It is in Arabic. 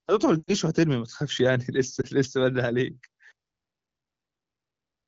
هتدخل الجيش وهترمي ما تخافش يعني لسه لسه بدري عليك